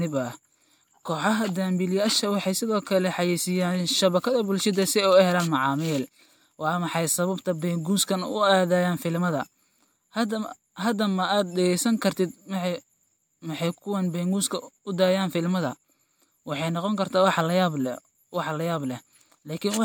ajnabiga ah. Kooxaha dambiilayaasha ah waxay sidoo kale xayeysiiyaan shabakadaha bulshada si ay u helaan macaamiil. Waa maxay sababta penguins-kan u aadayaan filimada? Hadda ma aad dhegaysan kartid Maxay kuwan penguins u aadayaan filimada? Waxay noqon kartaa wax la yaab leh, laakiin